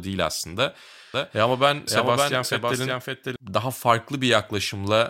değil aslında. E ama ben Sebastian Vettel'in daha farklı bir yaklaşımla,